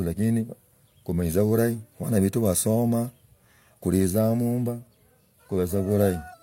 lakini kumanye tsa bulahi bana beru bala basoma, gulitza mumba, gub tza bulahi.